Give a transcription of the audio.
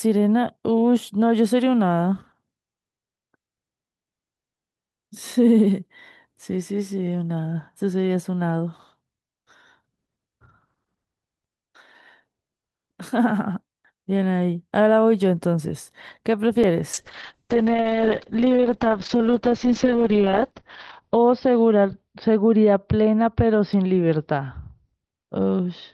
sirena. Uy, no, yo sería un hada. Sí, sí, sí, sí, un hada. Eso sería un hado. Bien ahí. Ahora voy yo entonces. ¿Qué prefieres? ¿Tener libertad absoluta sin seguridad o segura- seguridad plena pero sin libertad? Ush,